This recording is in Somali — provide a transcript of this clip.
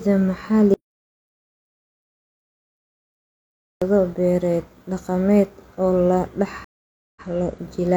maxalliga xirfado-beereed dhaqameed oo laga dhaxlo